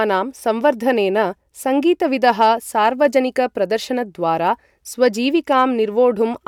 संवर्धनेन सङ्गीतविदः सार्वजनिकप्रदर्शनद्वारा स्वजीविकां निर्वोढुम्